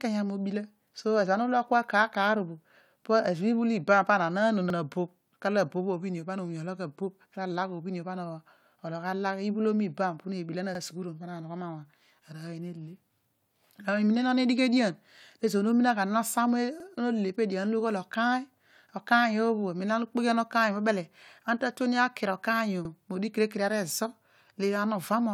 no sa gha nole pa edion olo ughol, ola aany, okaany obho anem ana okpoghion ohaany obho ubele, ana ta tueni akir okaany bho modigh kere kere areezo lo ana uva mo